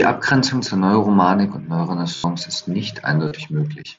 Abgrenzung zur Neuromanik und Neurenaissance ist nicht eindeutig möglich.